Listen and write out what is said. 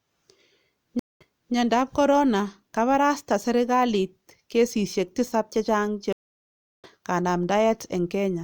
Myandap corona :Kabarasta serikaliit keesisyeek 7 chechang chebo kanamdaet en Kenya